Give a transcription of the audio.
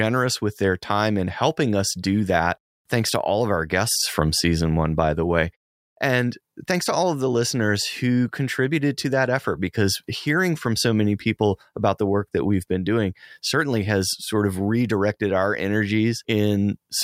generous with their time in helping us do that. Thanks to all of our guests from season one, by the way. And thanks to all of the listeners who contributed to that effort, because hearing from so many people about the work that we've been doing certainly has sort of redirected our energies in